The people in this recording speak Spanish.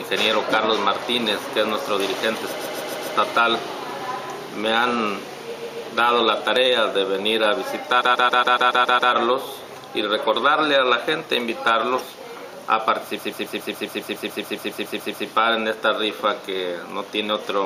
ingeniero Carlos Martínez, que es nuestro dirigente estatal, me han dado la tarea de venir a visitarlos y recordarle a la gente, invitarlos a participar en esta rifa que no tiene otro